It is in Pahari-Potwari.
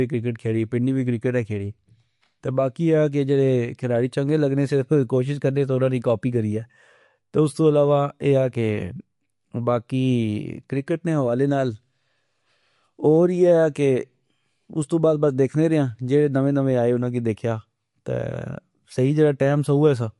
وی کرکٹ کھیڑی ،پنڈی وی کرکٹ کھیڑی ۔تہ باقی اے آ کہ جیڑے کھلاڑی چنگے لگنے سے کوشش کرنے سیا انا نی کاپی کریہ۔ تہ استو علاوہ اے آ کہ کرکٹ نے حوالے نال اور اییہ آ کہ، استو بعد بس دیکھنے رے آ ،جیڑے نوے نوے آئے انا کی دیکھیا ،سئی جیڑا ٹئم سا اوہ سا